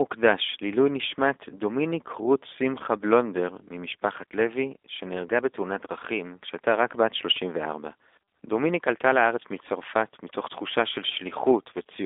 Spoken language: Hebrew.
מוקדש לעילוי נשמת דומיניק רות שמחה בלונדר ממשפחת לוי, שנהרגה בתאונת דרכים כשהייתה רק בת 34. דומיניק עלתה לארץ מצרפת מתוך תחושה של שליחות